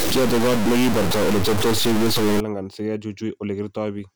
Kiyate Got negibartoi ole teptoi chepiosyok eng London sigechuchui ole kertoi bik